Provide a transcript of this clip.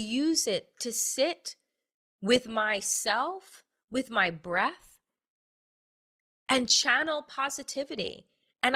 use it to sit with myself, with my breath, and channel positivity. And